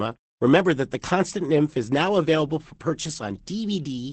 Remember that The Constant Nymph is now available for purchase on DVD